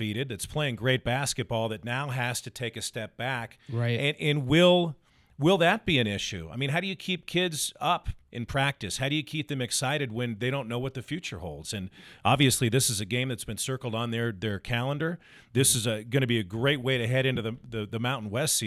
that's playing great basketball, that now has to take a step back, right? And and will will that be an issue? I mean, how do you keep kids up in practice? How do you keep them excited when they don't know what the future holds? And obviously, this is a game that's been circled on their their calendar. This is going to be a great way to head into the, the, the Mountain West